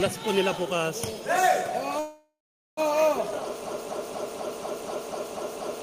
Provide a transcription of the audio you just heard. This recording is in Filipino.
last po nila bukas. Oh, oh,